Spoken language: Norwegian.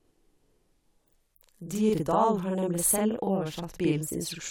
Dirdal har nemlig selv oversatt bilens